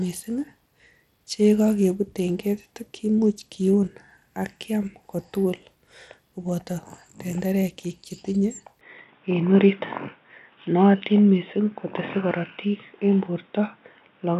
mising. Che ye kogebut en ketit kimuch kiun ak kyam kotugul koboto tenderekyik chetinye en orit. Nootin mising kotese korotik en borto